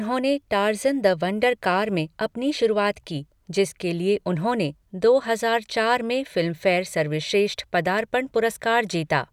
उन्होंने Tarzan the wonder car में अपनी शुरुआत की, जिसके लिए उन्होंने दो हजार चार में फिल्मफेयर सर्वश्रेष्ठ पदार्पण पुरस्कार जीता।